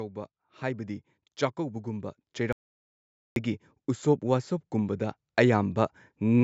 ꯑꯆꯧꯕ ꯍꯥꯏꯕꯗꯤ ꯆꯥꯀꯧꯕꯒꯨꯝꯕ ꯆꯩꯔꯥꯎꯕꯒꯨꯝꯕ ꯑꯗꯒꯤ ꯎꯁꯣꯞ ꯋꯥꯁꯣꯞꯀꯨꯝꯕꯗ ꯑꯌꯥꯝꯕ